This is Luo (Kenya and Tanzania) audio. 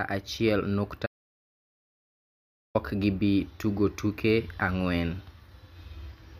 achiel nukta ok gibi tugotuke angwen